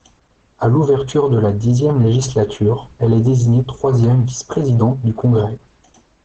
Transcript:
À l'ouverture de la X législature, elle est désignée troisième vice-présidente du Congrès.